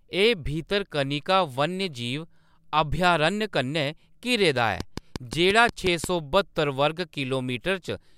एह्‌‌ भितरकनिका वन्यजीव अभयारण्य कन्नै घिरे दा ऐ, जेह्‌‌ड़ा छे सौ ब्हत्तर वर्ग किलोमीटर च